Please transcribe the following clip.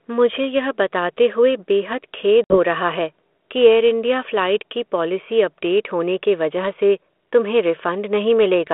मुझे यह बताते हुए बेहद खेद रहा है कि एयरइंडिया फ्लाइट की पॉलिसी अपडेट होने के वजह से तुम्हें रिफंड नहीं मिलेगा।